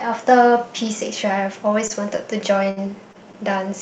after P six right I've always wanted to join dance